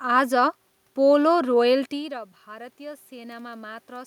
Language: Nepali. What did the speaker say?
आज, पोलो रोयल्टी र भारतीय सेनामा मात्र